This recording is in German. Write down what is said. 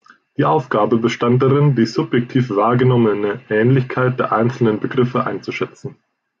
Die Aufgabe bestand darin, die subjektiv wahrgenommene Ähnlichkeit der einzelnen Begriffe einzuschätzen.